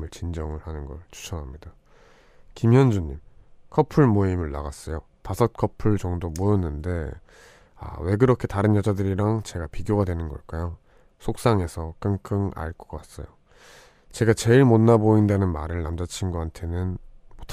진정을 하는 걸 추천합니다. 김현주님. 커플 모임을 나갔어요. 다섯 커플 정도 모였는데 아, 왜 그렇게 다른 여자들이랑 제가 비교가 되는 걸까요? 속상해서 끙끙 앓고 갔어요. 제가 제일 못나 보인다는 말을 남자친구한테는